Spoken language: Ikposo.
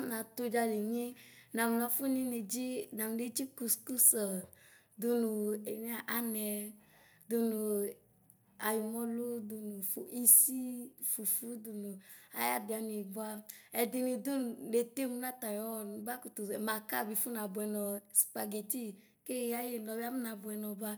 ʋfɔna tʋdza lenye nafɔnafʋsʋ nʋ nɩnedzi na nedzi kʋskʋs nʋ enuya anɛ dʋnʋ almɔlʋ dʋnʋf isi fʋfʋ vonʋ ayi awʋlanɩ bʋa ɛdɩnɩ dʋ netemʋ atayɔwɔ mbakʋtʋzɔɛ makabi fɔna bʋɛnɔ apagetɩ keyayɩ nɔbɩ afɔna bʋɛnɔ bʋa